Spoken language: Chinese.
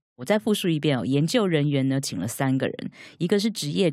我再复述一遍哦，研究人员呢，请了三个人，一个是职业